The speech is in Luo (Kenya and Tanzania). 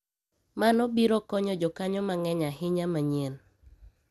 mano biro konyo jokanyo mang'eny ahinya manyien